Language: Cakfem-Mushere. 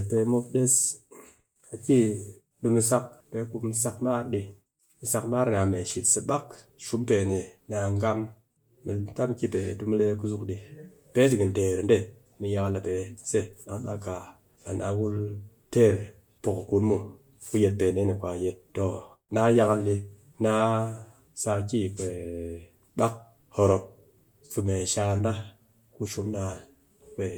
pe mop des a ki ku mu sak, pe ku mu sak mar di, mu sak mar ni a mee shit se bak, shum pe ni nia gaam, mu ta mu ki pe tɨ mu lee kuzuk di pe dikin teer ɗee, mu yakal a pe se dang daa ka, dang naa wul teer poko kun muw ku yet pe dee ni ku a yet, to na yakal dɨ na sa ki bak horop fi mee shaar na ku shum ni